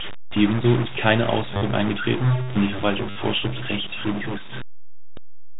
Ebenso ist keine Außenwirkung eingetreten, wenn die Verwaltungsvorschrift rechtswidrig ist.